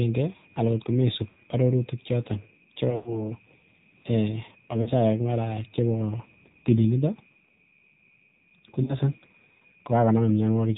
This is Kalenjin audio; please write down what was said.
ansn kot komesib ororutichoto chekoko afisaek chemaraa chebo tililindo konyosin kokakonamin mionuokichuton,